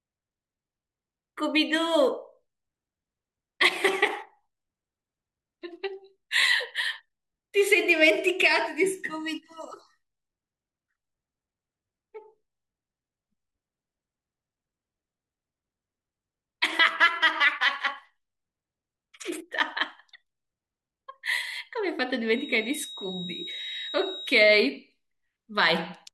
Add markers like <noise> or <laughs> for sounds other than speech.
Scooby-Doo! <laughs> Ti sei dimenticato di Scooby-Doo? <laughs> Ci sta. Come hai fatto a dimenticare di Scooby? Ok, vai.